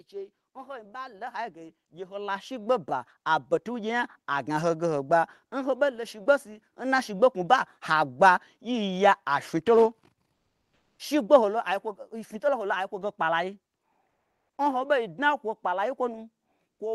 chei nhoin ɓalo nhaiye ge holo ashigbe ba abetugye nya agnaho ge hogba nhoɓolo shigbesi nna shigbe knwuba ha gba yiya afnyitolo shigbeholo ai fnyitolo holo ai yikwoge kpalayi nhoɓei dna nkwo kpalayi-i kwonu. kwo